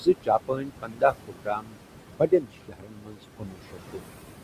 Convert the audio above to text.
زٕ جاپان پنداہ پروٗگرام بڈین شہرن مٕنٛز کنُۄہُ شیتھ